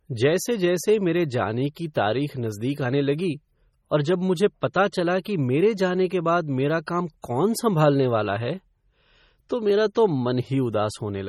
जैसे जैसे मेरे जाने की तारीख नज़दीक आने लगी और जब मुझे पता चला कि मेरे जाने के बाद मेरा काम कौन संभालने वाला है, तो मेरा तो मन ही उदास होने